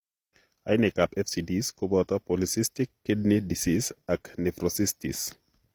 Ainekab FCDs koboto polycystic kidney disease ak nephronophthisis .